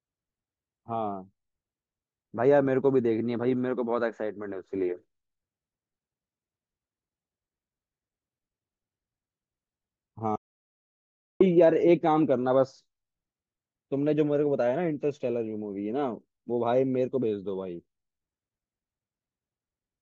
हाँ भाई यार मेरे को भी देखनी है भाई मेरे को बहुत एक्साइटमेंट है उसके लिए हाँ भाई यार एक काम करना बस तुमने जो मेरे को बताया ना इंटरस्टेलर जो मूवी है ना वो भाई मेरे को भेज दो भाई